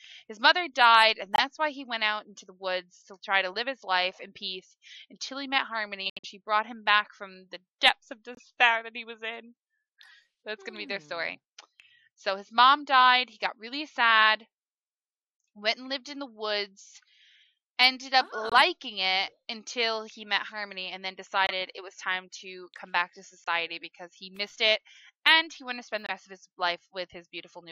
His mother died, and that's why he went out into the woods to try to live his life in peace until he met Harmony, she brought him back from the depths of despair that he was in. That's going to be their story. Hmm. So his mom died. He got really sad, went and lived in the woods, ended up oh. liking it until he met Harmony and then decided it was time to come back to society because he missed it and he wanted to spend the rest of his life with his beautiful new